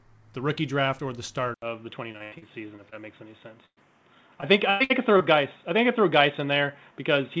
the rookie draft or the start of the 2019 season if that makes any sense. I think I think I could throw Guice. I think I could throw Guice in there because he's not